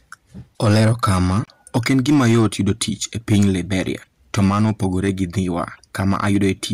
Olero kama, "Ok en gima yot yudo tich e piny Liberia, to mano opogore gi Dhiwa kama ayudoe